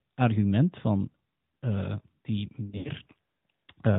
argument van die meer,